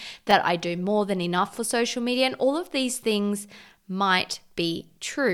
that I do more than enough for social media. And all of these things might be true,